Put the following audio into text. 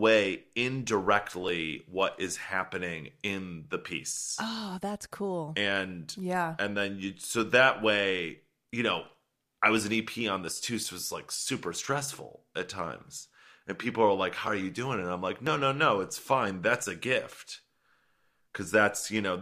way indirectly what is happening in the piece. Oh, that's cool. And yeah. And then you so that way, you know, I was an EP on this too, so it's like super stressful at times. And people are like, How are you doing? And I'm like, No, no, no, it's fine. That's a gift. Cause that's, you know,